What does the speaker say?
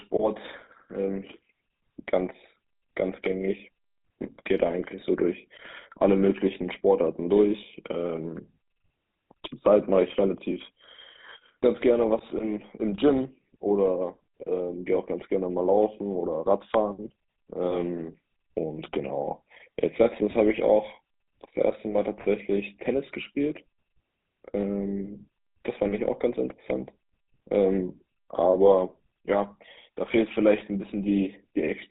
Sport. Ähm, ganz, ganz gängig. Gehe da eigentlich so durch alle möglichen Sportarten durch. Ähm, zurzeit mache ich relativ ganz gerne was im, im Gym oder ähm, gehe auch ganz gerne mal laufen oder Radfahren. Ähm, und genau. Jetzt letztens habe ich auch das erste Mal tatsächlich Tennis gespielt. Ähm, das fand ich auch ganz interessant. Ähm, aber ja, da fehlt vielleicht ein bisschen die, die